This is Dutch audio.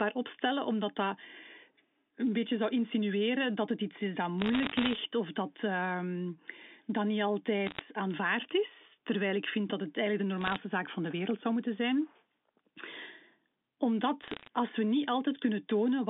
opstellen, omdat dat een beetje zou insinueren dat het iets is dat moeilijk ligt of dat ehm, dat niet altijd aanvaard is. Terwijl ik vind dat het eigenlijk de normaalste zaak van de wereld zou moeten zijn. Omdat als we niet altijd kunnen tonen